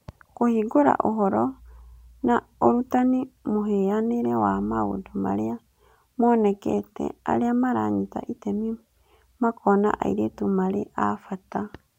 Kũhingũra Ũhoro na Ũrutani mũhianĩre wa maũndũ marĩa monekete, arĩa maranyita itemi makona airĩtu marĩ a bata